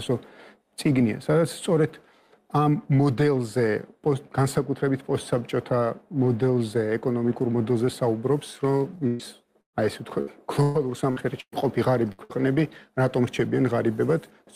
წიგნია, სადაც სწორედ ამ მოდელზე, განსაკუთრებით პოსტსაბჭოთა მოდელზე, ეკონომიკურ მოდელზე საუბრობს, რომ ის აი ესე ვთქვათ, გლობალურ სამხედროში მყოფი ღარიბი ქვეყნები რატომ რჩებიან ღარიბებად?